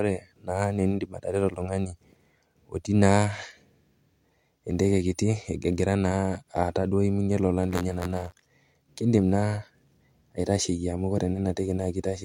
oore enaa eniidim atareto naa oltung'ani otii naa enteke kiiti, egira naa iaku duo eiminie ilolan lenyenak naa kin'dim naa aitasheyie amuu oore naa ina teke naa keitashe